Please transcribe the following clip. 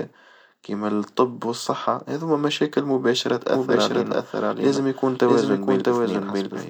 كيما الطب والصحة هذوما مشاكل مباشرة تأثر علينا، لازم يكون توازن بين الاثنين حسب رأيي.